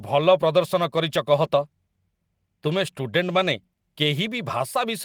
ଭଲ ପ୍ରଦର୍ଶନ କରିଛ କହ ତ? ତୁମେ ଷ୍ଟୁଡେଣ୍ଟମାନେ କେହି ବି ଭାଷା